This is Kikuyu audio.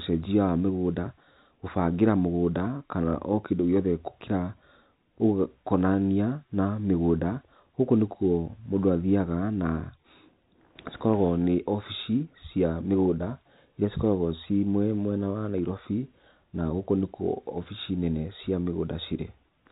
ũcenjia wa mĩgũnda, gũbangĩra mũgũnda kana o kĩndũ gĩothe kĩrakonania na mĩgũnda, gũkũ nĩ kuo mũndũ athiaga na cikoragwo nĩ obici cia mĩgũnda, iria cikoragwo ciĩ mwena wa Nairobi na gũkũ nĩkuo obici nene cia mĩgũnda cirĩ.